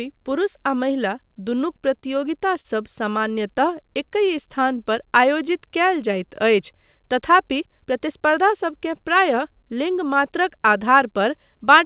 पुरुष आ महिला, दुनुक प्रतियोगितासब सामान्यतः एकहि स्थान पर आयोजित कयल जाइत अछि तथापि प्रतिस्पर्धा सबकेँ प्रायः लिङ्ग मात्रक आधार पर